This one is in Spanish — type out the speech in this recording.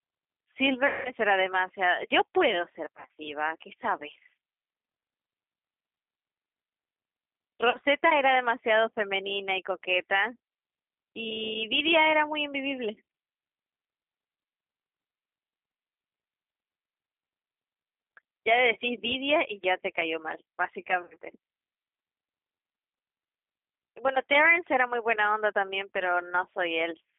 Silvermere era demasiado... Yo puedo ser pasiva, ¿qué sabes? Rosetta era demasiado femenina y coqueta. Y Vidia era muy invivible. Ya le decís Vidia y ya te cayó mal, básicamente. Bueno, Terrence era muy buena onda también, pero no soy él